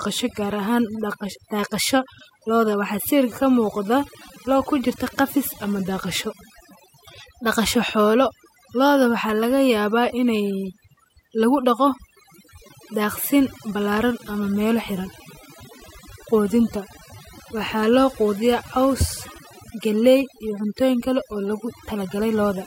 daqasho gaar ahaan dagashadha loo da .Waxa sawirka ka muqdo loo kujirto qafiis ama daqasho. Daqasho xoolo lo`o da waxa lagayaba inay lagudago dagsiin balaraan ama meela xiraan. Qudhinta waxa loo qudhiya; caws, galay iyo cuntoyiin kala oo lagu talagalay lo`odha